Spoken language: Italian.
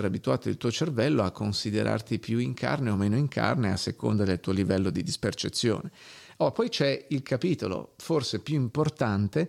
abituato il tuo cervello a considerarti più in carne o meno in carne a seconda del tuo livello di dispercezione. Oh, poi c'è il capitolo, forse più importante,